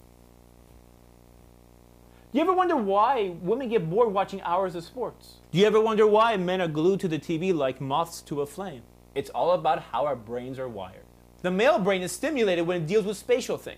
You ever wonder why women get bored watching hours of sports? Do you ever wonder why men are glued to the TV like moths to a flame? It's all about how our brains are wired. The male brain is stimulated when it deals with spatial